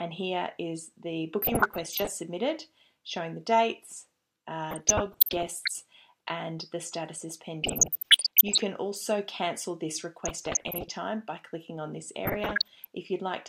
and here is the booking request just submitted, showing the dates, uh, dog, guests, and the status is pending. You can also cancel this request at any time by clicking on this area. If you'd like to